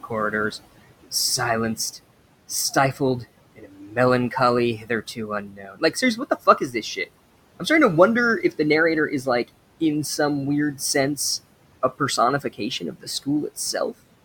corridors was silenced, stifled in a melancholy hitherto unknown. Like, seriously, what the fuck is this shit? I'm starting to wonder if the narrator is, like, in some weird sense, a personification of the school itself.